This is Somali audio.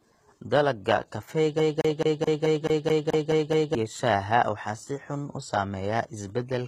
Dalagga kafeega iyo shaaha waxaa si xun u saameeya isbeddelka